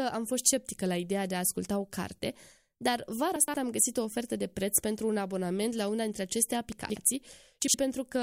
am fost sceptică la ideea de a asculta o carte, dar vara asta am găsit o ofertă de preț pentru un abonament la una dintre aceste aplicații și pentru că